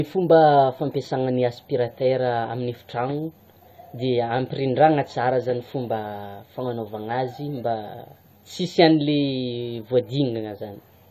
fomba fampiasana ny aspiratera amin'ny efitrano de hampirindrana tsara zany fomba fagnanaovana azy mba tsisy anle voadingana zany.